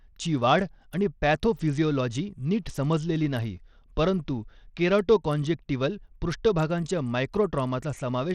ची वाढ आणि पॅथोफिजियोलॉजी नीट समजलेली नाही, परंतु केराटोकॉन्जेक्टिव्हल पृष्ठभागांच्या मायक्रोट्रॉमाचा समावेश